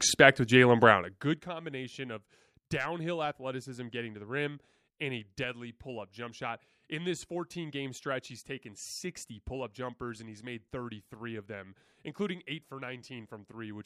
expect with Jaylen Brown. A good combination of downhill athleticism, getting to the rim, and a deadly pull up jump shot. In this 14 game stretch, he's taken 60 pull up jumpers and he's made 33 of them, including 8 for 19 from 3, which